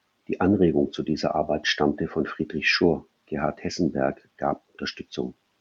Die Anregung zu dieser Arbeit stammte von Friedrich Schur; Gerhard Hessenberg gab Unterstützung.